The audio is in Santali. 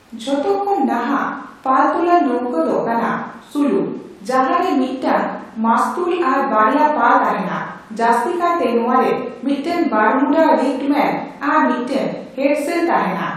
ᱡᱷᱚᱛᱚ ᱠᱷᱚᱱ ᱱᱟᱦᱟᱜ ᱯᱟᱞᱛᱳᱞᱟ ᱱᱟᱹᱣᱠᱟᱹ ᱫᱚ ᱠᱟᱱᱟ ᱥᱩᱞᱩᱯ, ᱡᱟᱦᱟᱸ ᱨᱮ ᱢᱤᱫ ᱴᱟᱝ ᱢᱟᱥᱛᱩᱞ ᱟᱨ ᱵᱟᱨᱭᱟ ᱯᱟᱞ ᱛᱟᱦᱮᱱᱟ, ᱡᱟᱹᱥᱛᱤᱠᱟᱭ ᱛᱮ ᱱᱚᱣᱟ ᱨᱮ ᱢᱤᱫᱴᱟᱝ ᱵᱟᱨᱢᱩᱰᱟ ᱨᱤᱜᱽᱰ ᱢᱮᱱ ᱟᱨ ᱢᱤᱫᱴᱟᱝ ᱦᱮᱰᱥᱮᱞ ᱛᱟᱦᱮᱱᱟ ᱾